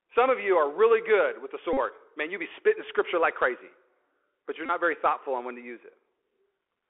Some of you are really good with the sword. Man, you be spitting scripture like crazy, but you're not very thoughtful on when to use it.